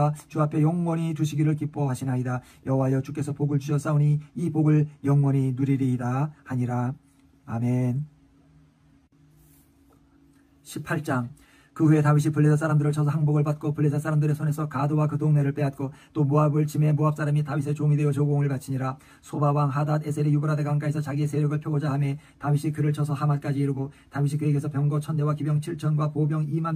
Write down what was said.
주 앞에 영원히 두시기를 기뻐하시나이다. 여호와여 주께서 복을 주셨사오니 이 복을 영원히 누리리이다 하니라. 아멘. 18장 그 후에 다윗이 블레셋 사람들을 쳐서 항복을 받고 블레셋 사람들의 손에서 가드와 그 동네를 빼앗고 또 모압을 침해 모압 사람이 다윗의 종이 되어 조공을 바치니라 소바왕 하닷 에셀의 유브라데 강가에서 자기의 세력을 펴고자 하매 다윗이 그를 쳐서 하마까지 이르고 다윗이 그에게서 병거 천대와 기병 7천과 보병 2만